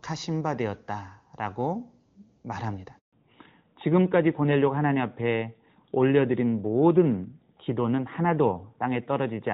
바 되었다라고 말합니다. 지금까지 고넬료가 하나님 앞에 올려드린 모든 기도는 하나도 땅에 떨어지지